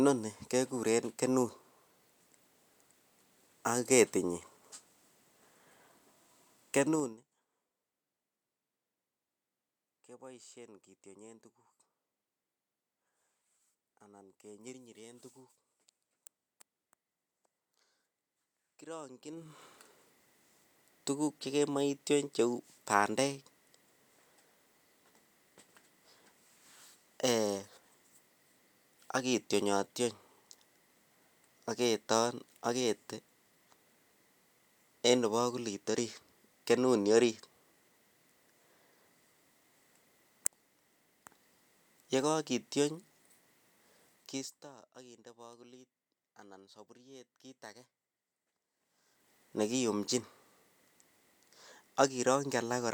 Inonii kekuren kenut ak ketinyin, kenunii keboishen kitionyen tukuk anan kenyirnyiren tukuk, kirongyin tukuk chekemoe itiony cheu bandek eeh ak kitionyationy aketon ak ketii en ibokulit oriit kenunii oriit, yekokitiony kisto ak kinde bokulit anan soburiet kiit akee nekiyumnjin ak irongyi alak kora